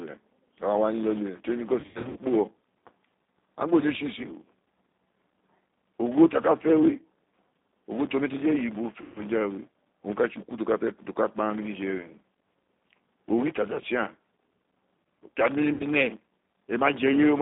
were aa wa waa ni iloli re to ri niko sin a wa nemi kpa uwo a gba eju tse tse ogho ti aghaan ka fe we ogho bi omatietie oyibo fe boja we o ka tse uku ti o ka kpa aghaan gidije we ogho tatasian o ka gin emi we ne emi ma je eye o